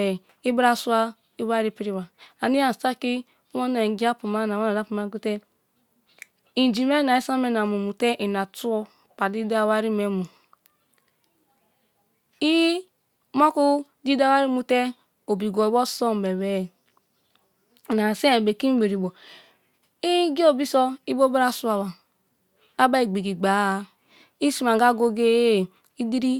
i brasua i wari p'riba anie an saka wamne igiapu ma na wamne dapu ma gote inji me na isam me na mumu te ina tubo pa diri dawa wari me mu i moku diri dawa wari mute obi gwo bō som bebe in an si-e bekin bere bo. Iinge obi-e i bo bra sua ba a bar igbigi obe-a. I sime anga goye goye i diri